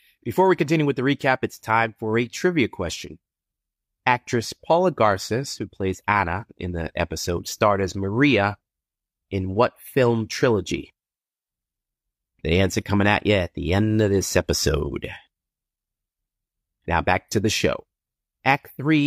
Before we continue with the recap, it's time for a trivia question. Actress Paula Garces, who plays Anna in the episode, starred as Maria in what film trilogy? The answer coming at you at the end of this episode. Now back to the show. Act 3